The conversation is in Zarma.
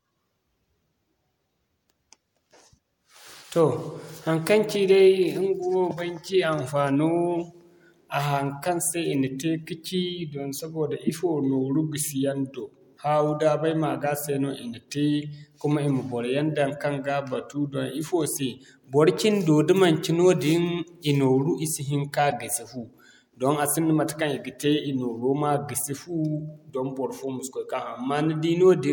Toh haŋkaŋ ci day ɲgawo banki hinfaano, haŋkaŋ se i na te kaci, don sabida ifo nooru gisi yaŋ do. Haawu-daabay maga se no i na te kuma i ma boryaŋ daŋ kaŋ ga batu, ifo se bor cindo da manci yaadin i nooru i si hin ka gisi fu doŋ a sinda matekaŋ i ga te i nooro ma gisi fu doŋ barfo ma si koy ka ham amma ni di. Amma ni di noodin